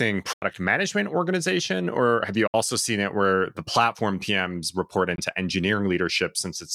product management organization, or have you also seen it where the platform PMs report into engineering leadership since it's